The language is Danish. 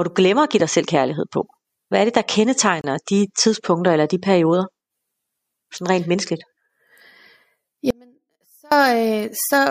du glemmer at give dig selv kærlighed på? Hvad er det, der kendetegner de tidspunkter eller de perioder? Sådan rent menneskeligt. øh, så